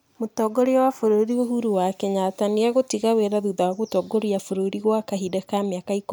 Mũtongoria wa bũrũri Uhuru wa Kenyatta nĩ egũtiga wĩra thutha wa gũtongoria bũrũri gwa kahinda ka mĩaka